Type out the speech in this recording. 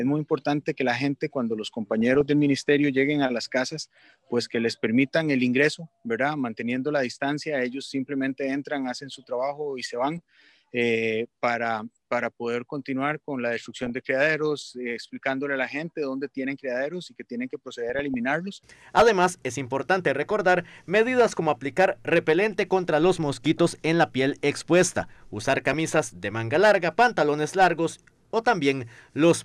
muy importante que la gente cuando los compañeros del ministerio lleguen a las casas, pues que les permitan el ingreso, ¿verdad? Manteniendo la distancia, ellos simplemente entran, hacen su trabajo y se van eh, para para poder continuar con la destrucción de criaderos, eh, explicándole a la gente dónde tienen criaderos y que tienen que proceder a eliminarlos. Además, es importante recordar medidas como aplicar repelente contra los mosquitos en la piel expuesta, usar camisas de manga larga, pantalones largos o también los